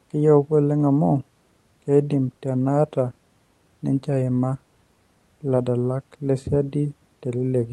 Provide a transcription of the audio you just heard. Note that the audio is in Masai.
Keyieu apa oleng' amu keidim tenaata ninje aima iladalak lesiadi teleleki.